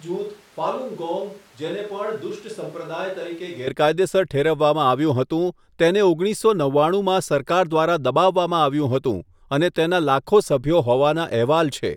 જૂથ, ફાલુન્ગોંગ, જેને પણ 'દુષ્ટ સંપ્રદાય' તરીકે ગેરકાયદેસર ઠેરવવામાં આવ્યું હતું, તેને ઓગણીસો નવ્વાણુંમાં સરકાર દ્વારા દબાવવામાં આવ્યું હતું, અને તેના લાખો સભ્યો હોવાના અહેવાલ છે.